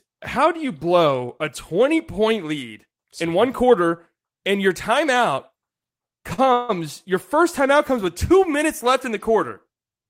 how do you blow a twenty point lead Sweet. in one quarter, and your timeout comes, your first timeout comes with two minutes left in the quarter.